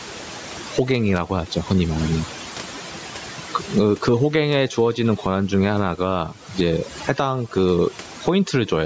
호갱이라고 하죠, 흔히 말하는. 그, 어, 그 호갱에 주어지는 권한 중에 하나가 이제 해당 그 포인트를 줘요.